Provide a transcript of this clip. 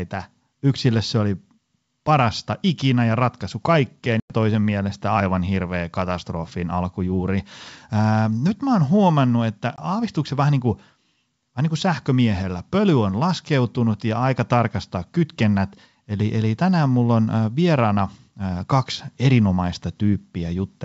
Yksille se oli parasta ikinä ja ratkaisu kaikkeen toisen mielestä aivan hirveä katastrofin alkujuuri. Ää, nyt mä oon huomannut, että aavistuksen vähän niin kuin, vähän niin kuin sähkömiehellä pöly on laskeutunut ja aika tarkastaa kytkennät. Eli, eli tänään mulla on vieraana – kaksi erinomaista tyyppiä